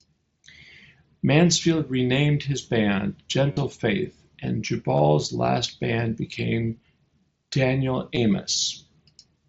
Mansfield renamed his band "Gentle Faith", and Jubal's Last Band became Daniel Amos.